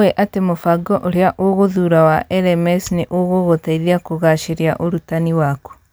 ũĩ atĩ mũbango ũrĩa ũgũthuura wa LMS nĩ ũgũgũteithia kũgaacĩria ũrutani-inĩ waku?